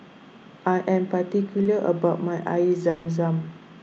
I am particular about my Air Zam Zam